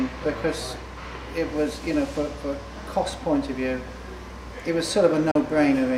because it was, you know, for, for cost point of view, it was sort of a no-brainer